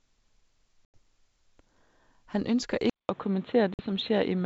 Han ønsker ikke å kommentere som skjer i